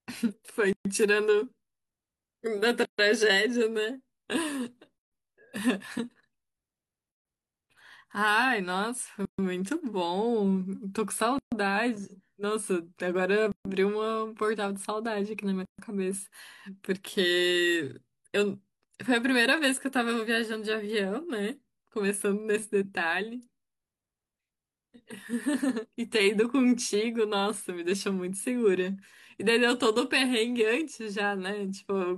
Foi tirando da tragédia, né? Ai, nossa, muito bom. Tô com saudade. Nossa, agora abriu uma- um portal de saudade aqui na minha cabeça. Porque eu... foi a primeira vez que eu tava viajando de avião, né? Começando nesse detalhe. E ter ido contigo, nossa, me deixou muito segura. E daí deu todo o perrengue antes já, né? Tipo,